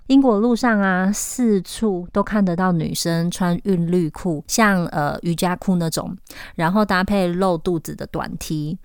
英国路上啊，四处都看得到女生穿韵律裤，像呃瑜伽裤那种，然后搭配露肚子的短 T。